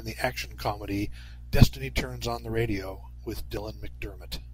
the action-comedy "Destiny Turns on the Radio" with Dylan McDermott.